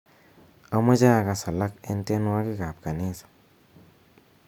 amoche agas alak en tienwogik ab kanisa